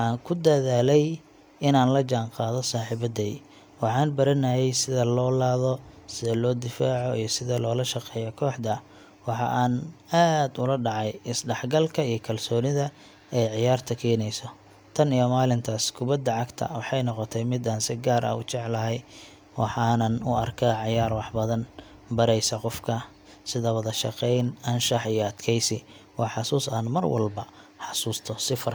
waxaan ku dadaalayay inaan la jaanqaado saaxiibadey. Waxaan baranayay sida loo laado, sida loo difaaco, iyo sida loola shaqeeyo kooxda. Waxa aan aad ula dhacay is-dhexgalka iyo kalsoonida ay ciyaarta keenayso. Tan iyo maalintaas, kubadda cagta waxay noqotay mid aan si gaar ah u jeclahay, waxaanan u arkaa ciyaar wax badan baraysa qofka, sida wada shaqeyn, anshax iyo adkeysi. Waa xusuus aan mar walba xasuusto si